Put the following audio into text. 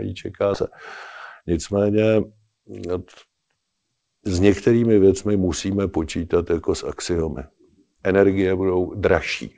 ji čeká Nicméně s některými věcmi musíme počítat jako s axiomy. Energie budou dražší